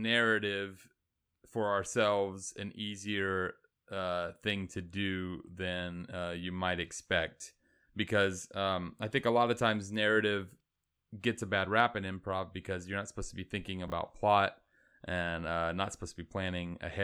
narrative for ourselves an easier uh, thing to do than uh, you might expect because um, i think a lot of times narrative gets a bad rap in improv because you're not supposed to be thinking about plot and uh, not supposed to be planning ahead